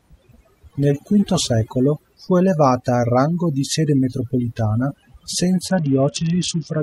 Nel V secolo fu elevata al rango di sede metropolitana senza diocesi